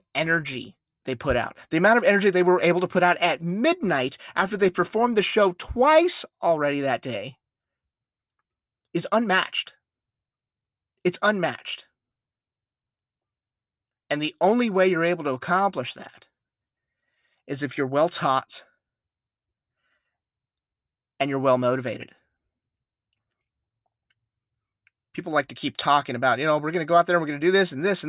energy they put out, the amount of energy they were able to put out at midnight after they performed the show twice already that day is unmatched it's unmatched. And the only way you're able to accomplish that is if you're well taught and you're well motivated. People like to keep talking about, you know, we're going to go out there and we're going to do this and this and